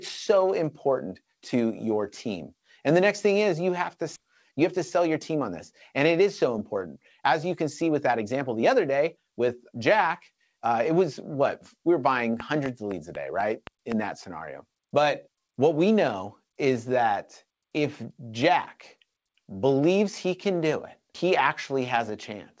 so important to your team. And the next thing is you have to sell You have to sell your team on this. And it is so important. As you can see with that example the other day with Jack, uh, it was what we were buying hundreds of leads a day, right? In that scenario. But what we know is that if Jack believes he can do it, he actually has a chance.